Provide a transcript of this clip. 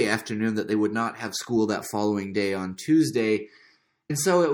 afternoon that they would not have school that following day on Tuesday. And so it